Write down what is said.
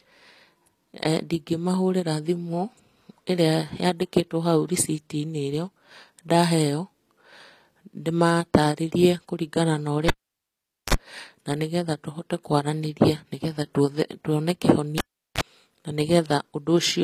ndingĩmahũrĩra thimũ, ĩrĩa yandĩkĩtwo receipt inĩ ĩyo ndaheo, ndĩmatarĩrĩe kũringana na ũrĩa na nĩgetha tũhote kwaranĩria, nĩgetha tuone kĩhonia, na nĩgetha ũndũ ũcio